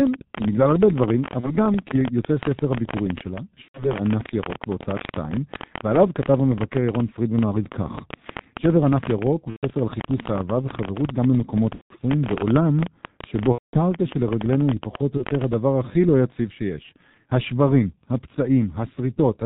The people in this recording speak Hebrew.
בגלל הרבה דברים, אבל גם כי יוצא ספר הביקורים שלה, שבר ענף ירוק בהוצאת שתיים, ועליו כתב המבקר ירון פריד במעריב כך: שבר ענף ירוק הוא ספר על חיפוש אהבה וחברות גם במקומות צפויים, בעולם שבו הקרקע שלרגלינו היא פחות או יותר הדבר הכי לא יציב שיש. השברים, הפצעים, הסריטות,